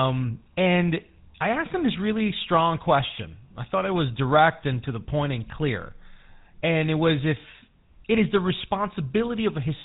Um, and I asked him this really strong question I thought it was direct and to the point and clear. And it was if it is the responsibility of a